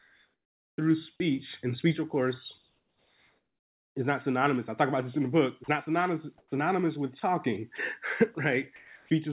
through speech. And speech, of course, is not synonymous. I talk about this in the book. It's not synonymous synonymous with talking, right? Speech is